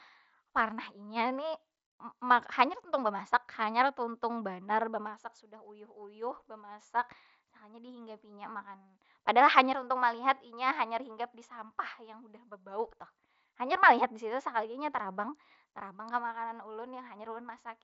parnah inya ni hanyar tuntung bemasak, hanyar tuntung banar bemasak sudah uyuh- uyuh bemasak, sekalinya dihinggapinya makanannya. Adalah hanyar tuntung melihat inya hanyar hinggap di sampah yang udah bebau tah. Hanyar malihat di situ, sakalinya nya tarabang. Tarabang ke makanan ulun yang hanyar ulun masaki.